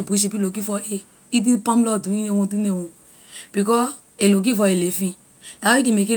bush a be looking for a eating palm nut doing ley one doing ley one because a looking for a living la can make it